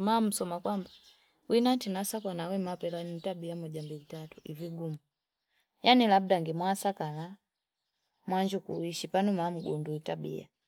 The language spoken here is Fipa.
msuma kwa mba. Kuinati nasa kwa na we mapela nintabia moja mbili tatu, ifigumu. Yani labda nge maasakara. Mwanju kuhishi panu maamu gundu itabia.